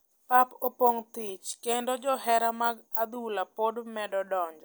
Pap opong thich kendo johera mag adhula pod medo donjo